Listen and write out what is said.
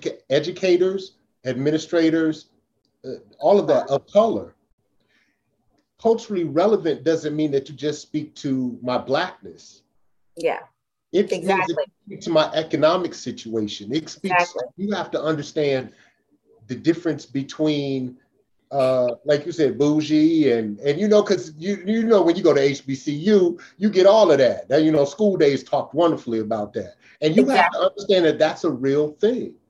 educators administrators uh, all of that of color culturally relevant doesn't mean that you just speak to my blackness. Yeah. It exactly. speaks to my economic situation. It speaks. Exactly. You have to understand the difference between, uh, like you said, bougie and and you know, because you you know when you go to HBCU, you get all of that. Now, you know, School Daze talked wonderfully about that, and you exactly. have to understand that that's a real thing.